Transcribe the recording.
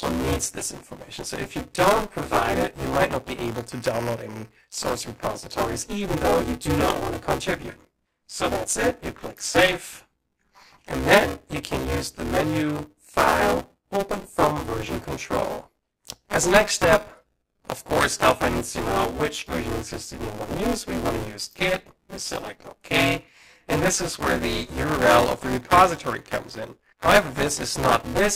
needs this information. So if you don't provide it, you might not be able to download any source repositories, even though you do not want to contribute. So that's it. You click Save. And then you can use the menu File Open from Version Control. As a next step, of course, Delphi needs to know which versioning system you want to use. We want to use Git. You select OK. And this is where the URL of the repository comes in. However, this is not this